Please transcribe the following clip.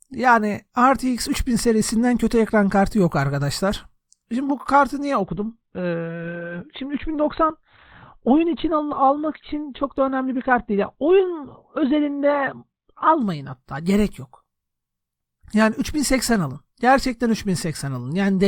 Yani RTX 3000 serisinden kötü ekran kartı yok arkadaşlar. Şimdi bu kartı niye okudum? Ee, şimdi 3090 oyun için al- almak için çok da önemli bir kart değil. Yani oyun özelinde almayın hatta gerek yok. Yani 3080 alın. Gerçekten 3080 alın. Yani